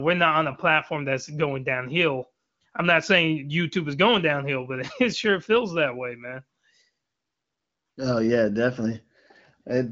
we're not on a platform that's going downhill. I'm not saying YouTube is going downhill, but it sure feels that way, man. Oh yeah, definitely. It